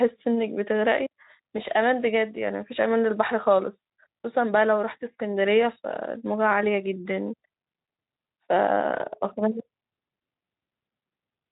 تحس انك بتغرقي مش امان بجد يعني مفيش امان للبحر خالص خصوصا بقى لو رحت اسكندرية فالموجة عالية جدا ف وكمان-